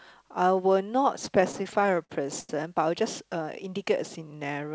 I will not specify a person but I will just uh indicate a scenario